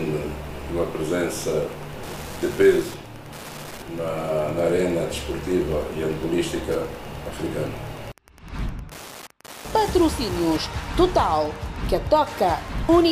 firme, uma presença de peso na, na arena desportiva e handbolística africana. Patrocínios Total, toca